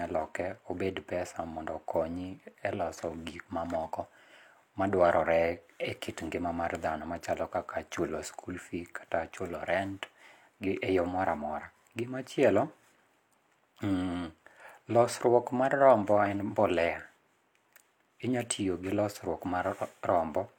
loke obed pesa mondo okonyi e loso gik mamoko madwarore e kit ngima mar dhano machalo chulo skul fees kata e chulo rent[sc], e yoo moro amora. Gima chielo, losruok mar rombo en mbolea, inya tiyo gi losruok mar rombo